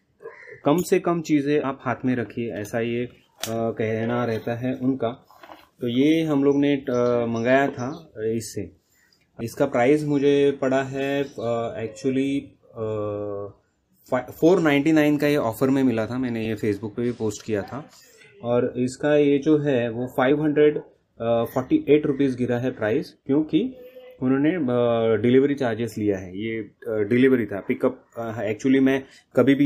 कम से कम चीज़ें आप हाथ में रखिए ऐसा ये आ, कहना रहता है उनका तो ये हम लोग ने आ, मंगाया था इससे इसका प्राइस मुझे पड़ा है एक्चुअली फोर नाइन्टी नाइन का ये ऑफ़र में मिला था मैंने ये फेसबुक पे भी पोस्ट किया था और इसका ये जो है वो five hundred forty eight rupees गिरा है प्राइस क्योंकि उन्होंने डिलीवरी चार्जेस लिया है ये डिलीवरी था पिकअप एक्चुअली मैं कभी भी